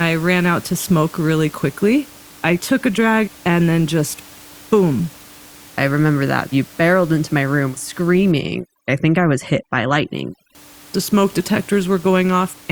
I ran out to smoke really quickly. I took a drag and then just boom. I remember that. You barreled into my room screaming. I think I was hit by lightning. The smoke detectors were going off